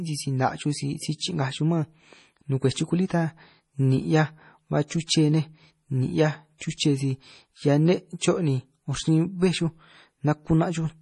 sisi 'na' xuj si chi'ngaj chuj mán nukwej chuku lí ta nin' 'hiaj, ba chuche nej nin' 'hiaj chuche si hiaj nne' cho' ni urin bej xuj, nakunaj xuj